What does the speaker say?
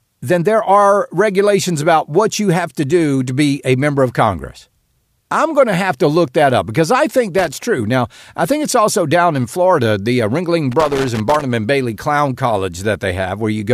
than there are regulations about what you have to do to be a member of Congress. I'm going to have to look that up because I think that's true. Now, I think it's also down in Florida, the uh, Ringling Brothers and Barnum and Bailey Clown College that they have, where you go